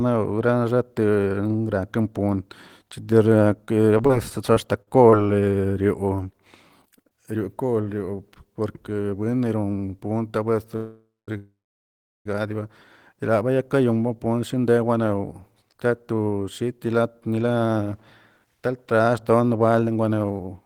gaxate graka punt chetxake buen chezaxta kol de rionr eriokonlio porke buen kon pontega skriban lava kayegom gonshedew ganaw ka to shit mila dila taltxaxt zinowa lenguanew